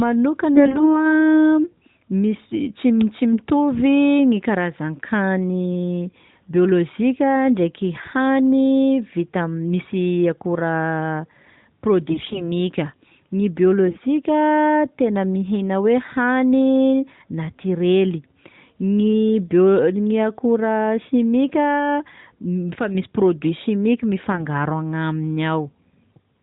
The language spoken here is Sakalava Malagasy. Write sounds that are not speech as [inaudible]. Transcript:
manokany aloha misy tsy m- tsy mitovy gny karazan-kany biôlôjika ndraiky hany vita- misy akora- produit simika, ny biôlôjika tena mihina hoe hany natirely, ny biô- ny akora simika [hesitation] fa misy produit simiky mifangaro agn'aminy ao.